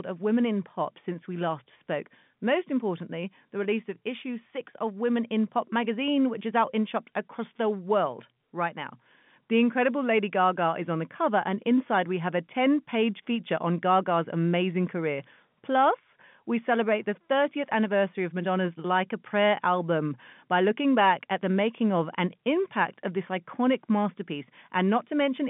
of women in pop since we last spoke. Most importantly, the release of issue six of Women in Pop magazine, which is out in shops across the world right now. The incredible Lady Gaga is on the cover, and inside we have a 10 page feature on Gaga's amazing career, Plus, we celebrate the 30th anniversary of Madonna's Like a Prayer album by looking back at the making of and impact of this iconic masterpiece, and not to mention